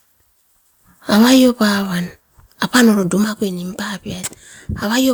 Avio pa wan apan oro duma kui nim papeait mine. Avaiopa